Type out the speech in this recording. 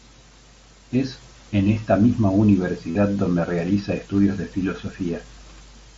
Es en esta misma Universidad, donde realiza estudios de Filosofía.